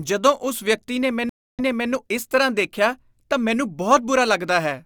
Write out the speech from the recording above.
ਜਦੋਂ ਉਸ ਵਿਅਕਤੀ ਨੇ ਮੈਨੂੰ ਇਸ ਤਰ੍ਹਾਂ ਦੇਖਿਆ ਤਾਂ ਮੈਨੂੰ ਬਹੁਤ ਬੁਰਾ ਲੱਗਦਾ ਹੈ।